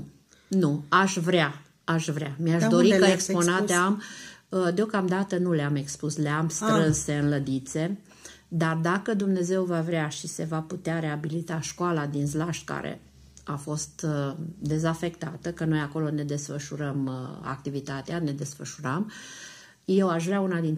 nu. Aș vrea, aș vrea. Mi-aș Dar dori că exponate expus? am. Ă, deocamdată nu le-am expus, le-am ah. strânse ah. în lădițe dar dacă Dumnezeu va vrea și se va putea reabilita școala din Zlaș, care a fost uh, dezafectată, că noi acolo ne desfășurăm uh, activitatea, ne desfășuram, eu aș vrea una dintre